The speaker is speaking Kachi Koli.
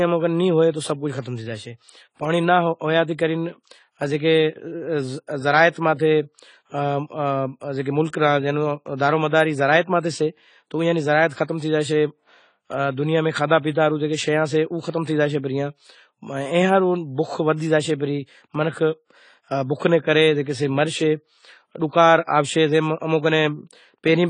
ناں ہوئے تو ای سب ختم تھے زاشیں جیکے زراعت ماتھے ملک ریا جے نو دارومدار ئی زرائت ماتھے سے تو ای ملک بھی ختم تھے زاشین، دنیا میں جیکا کھادھا پیتا نوں شیوں سے او بھی ختم تھے زاشیں اینا ہاروں بکھ ودھی زاشے پرہی منکھ بوکھ رے کرے مرشیں۔ ڈکار آوشیں ایوا